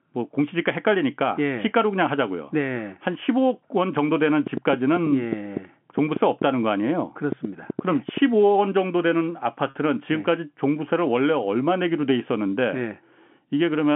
뭐 공시지가 헷갈리니까 예. 시가로 그냥 하자고요. 네. 한 15억 원 정도 되는 집까지는 예. 종부세 없다는 거 아니에요? 그렇습니다. 그럼 15억 원 정도 되는 아파트는 지금까지 네. 종부세를 원래 얼마 내기로 돼 있었는데 네. 이게